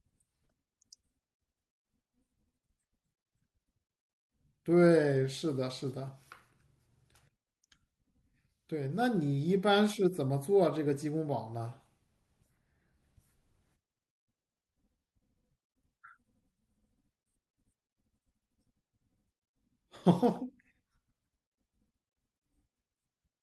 对，是的，是的，对。那你一般是怎么做这个鸡公煲呢？